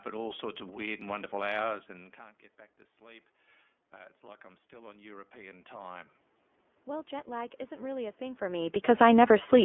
at all sorts of weird and wonderful hours and can't get back to sleep. Uh, it's like I'm still on European time. Well jet lag isn't really a thing for me because I never sleep,